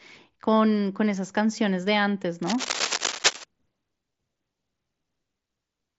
con, con esas canciones de antes, ¿no?